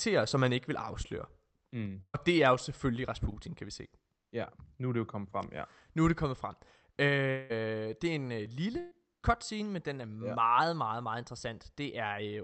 som man ikke vil afsløre. Mm. Og det er jo selvfølgelig Rasputin, kan vi se. Ja, nu er det jo kommet frem, ja. Nu er det kommet frem. Øh, det er en øh, lille cutscene, men den er ja. meget, meget, meget interessant. Det er